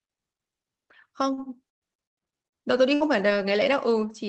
không Đợt tôi đi không phải là ngày lễ đâu, ừ, chỉ